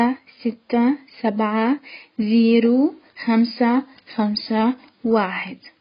ستة، سبعة، زيرو، خمسة، خمسة، واحد.